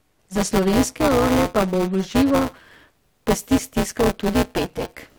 Za slovenske orle pa bo v živo pesti stiskal tudi Petek.